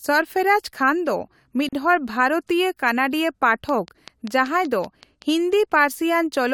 ᱥᱚᱨᱯᱷᱚᱨᱟᱡ ᱠᱷᱟᱱ ᱫᱚ ᱢᱤᱫᱦᱚᱲ ᱵᱷᱟᱨᱚᱛᱤᱭᱟᱹᱼᱠᱟᱱᱟᱰᱤᱭᱟᱹ ᱯᱟᱴᱷᱚᱠ ᱡᱟᱦᱟᱸᱭ ᱫᱚ ᱦᱤᱱᱫᱤ ᱯᱟᱹᱨᱥᱤᱭᱟᱱ